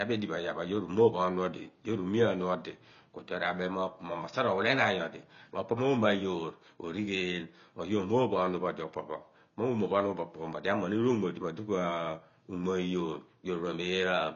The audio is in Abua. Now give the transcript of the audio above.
aabereghian mo po osaar owilenaan nyodi kuolo mo oomopho a bidi o bophoghan oghi omooph onupho odii. Kuyoor oru omeeraam